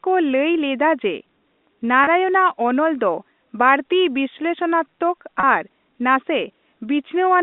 ᱠᱚ ᱞᱟᱹᱭ ᱞᱮᱫᱟ ᱡᱮ ᱱᱟᱨᱟᱭᱚᱱᱼᱟᱜ ᱚᱱᱚᱞ ᱫᱚ ᱵᱟᱹᱲᱛᱤ ᱵᱤᱥᱞᱮᱥᱚᱱᱟᱛᱛᱚᱠ ᱟᱨ ᱱᱟᱥᱮ ᱵᱤᱪᱷᱱᱟᱹᱣᱟᱱᱟᱜ